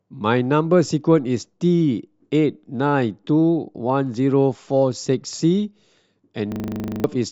my number sequence is T eight nine two one zero four six C and birth is